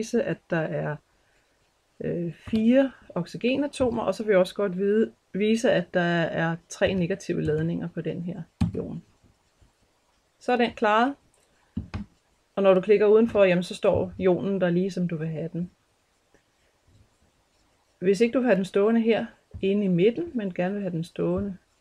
vise, at der er øh, fire oxygenatomer, og så vil vi også godt vide, vise, at der er tre negative ladninger på den her ion. Så er den klaret. Og når du klikker udenfor, jamen, så står ionen der lige, som du vil have den. Hvis ikke du vil have den stående her inde i midten, men gerne vil have den stående